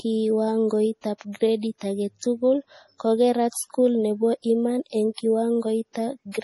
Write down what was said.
kiwangoitab gradit aketugul, kokerat skul nebo ima eng kiwangoita